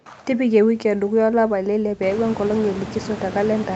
tipika ewiki e dukuya e olapa le ile peeku enkolong e likiso te kalenda